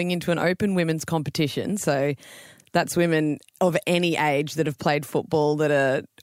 into an open women's competition so that's women of any age that have played football that are